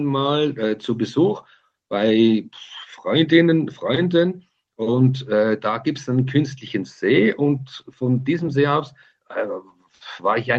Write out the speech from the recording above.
einmal äh, zu Besuch bei Freundinnen, Freunden und äh, da gibt es einen künstlichen See und von diesem See aus äh, war ich